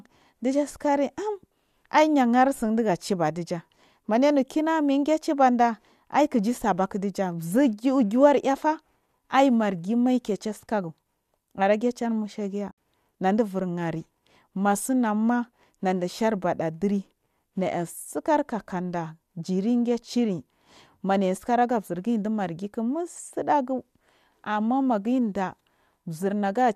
ɗija tsika amm yagar tsin diga chiba wanja mayanu kuwns maikeciɓenda aikijisabaku zirguwar afar, aikiji sabaku zirguwar afar aiymargi mai kecha tsikagu ara kechanu mu shegiya nadullir hari tsinuma na dashaba da chiri nitsik kakanda jirighaciri maye tsikar agezirgi